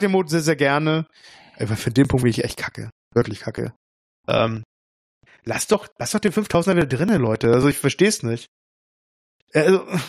den Mode sehr, sehr gerne. Aber für den Punkt bin ich echt kacke. Wirklich kacke. Ähm, lass doch, lass doch den 5000er wieder drinnen, Leute. Also ich versteh's nicht. Also,